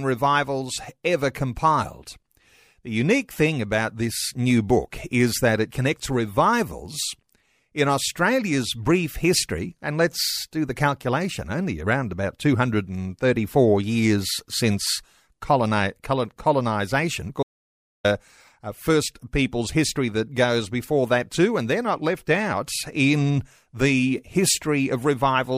revivals ever compiled. The unique thing about this new book is that it connects revivals in Australia's brief history, and let's do the calculation, only around about 234 years since coloni- colonization. Of course, a uh, First Peoples history that goes before that too, and they're not left out in the history of revivals